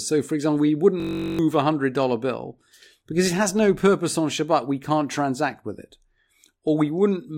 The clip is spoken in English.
So for example, we wouldn't move a hundred dollar bill because it has no purpose on Shabbat. We can't transact with it. Or we wouldn't